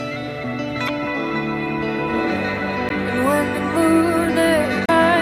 And when the moon